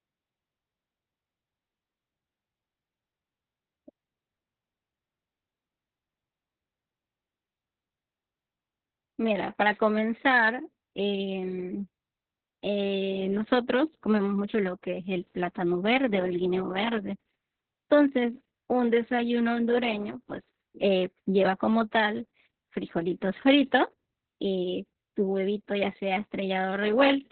Mira, para comenzar, em, eh, nosotros comemos mucho lo que es el plátano verde o el guineo verde. Entonces, un desayuno hondureño, pues, eh, lleva como tal frijolitos fritos y tu huevito ya sea estrellado o revuelto.